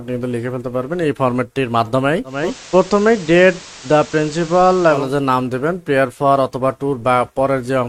আপনি কিন্তু লিখে ফেলতে পারবেন এই ফর্মেটটির মাধ্যমেই প্রথমে ডেট দ্য প্রিন্সিপাল এবং কলেজের নাম দেবেন প্রেয়ার ফর অথবা ট্যুর বা পরের যে